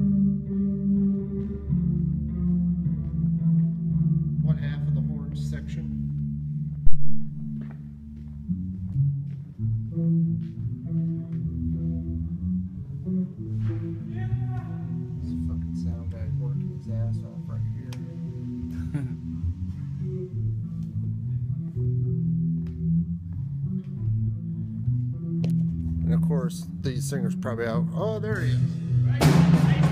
section. and of course, the singers probably out. Oh, there he is. Right.